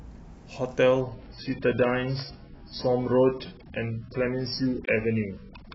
Hotel Citadines Somme Road and Clemenceau Avenue